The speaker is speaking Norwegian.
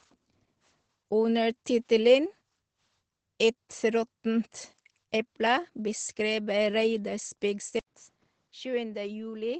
Under tittelen «Et råttent eple » beskriver Reidar Spigseth 7. juli